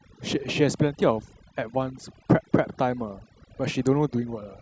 she she has plenty of advance prep prep time ah but she don't know doing what ah